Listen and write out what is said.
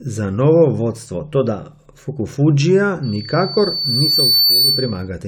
za novo vodstvo, toda Fukufudžija nikakor niso uspeli premagati.